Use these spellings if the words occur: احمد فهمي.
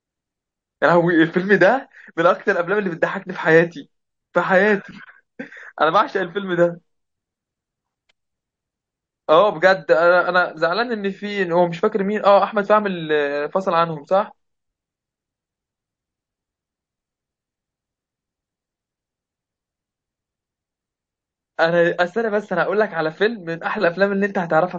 يعني هو الفيلم ده من اكتر الافلام اللي بتضحكني في حياتي في حياتي انا بعشق الفيلم ده اه بجد انا انا زعلان ان في إن هو مش فاكر مين اه احمد فهمي اللي فصل عنهم صح انا استنى بس انا هقول لك على فيلم من احلى الافلام اللي انت هتعرفها